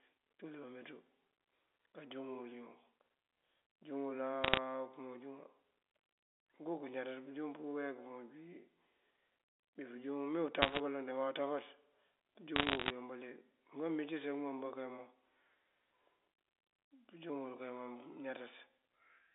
tudu diba meţú kajúŋ wul yuŋ kajúŋ wul áa këma ujúŋa. Uguk ñaţaţ pëjúŋ pëweek puŋ dí pëjúŋ me utaf kaloŋ de ma uţafaţ pëjuŋ uguk ayombalir. Mënkëma mëyecës wul amëkëma mëmbá kay pëjúŋ wul kay mom ñaţaţ